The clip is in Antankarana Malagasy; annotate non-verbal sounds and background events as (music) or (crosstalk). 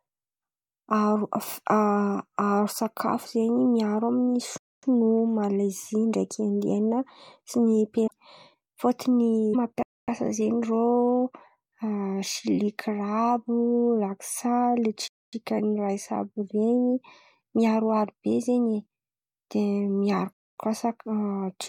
(hesitation) aharo (hesitation) aharo sakafo zen̈y miaro amin'ny sinoa, malaizy ndreky aindiainina sy ny Fôtony mampiasa zen̈y rô (hesitation) silikrao, lasaly, sikeny raìsy àby ren̈y. Miaroaro be zen̈y de miaro kà saka